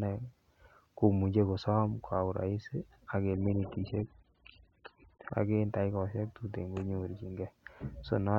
ine komuche kosom kwa uraisi ak en minitishek ak en yakikoshek tuten konyorchigee so